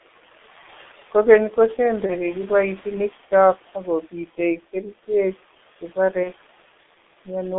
kokeny, ko semberi kiboitinikcho ak kobiite kerichek cheborei